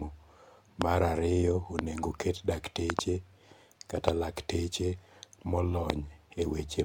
Mar ariyo onego ket dakteche kata lakteche molony e weche